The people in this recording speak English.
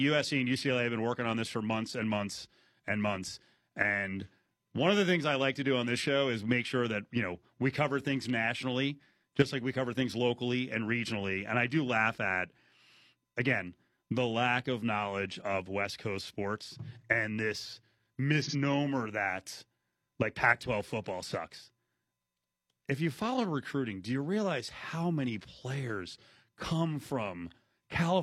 USC and UCLA have been working on this for months and months and months, and one of the things I like to do on this show is make sure that, you know, we cover things nationally, just like we cover things locally and regionally. And I do laugh at, again, the lack of knowledge of West Coast sports and this misnomer that, like, Pac 12 football sucks. If you follow recruiting, do you realize how many players come from